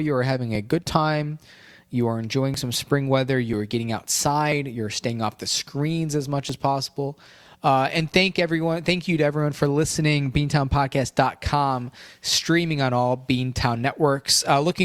you are having a good time. You are enjoying some spring weather. You are getting outside. You're staying off the screens as much as possible. Uh, and thank everyone. Thank you to everyone for listening. BeantownPodcast.com, streaming on all Beantown networks. Uh, looking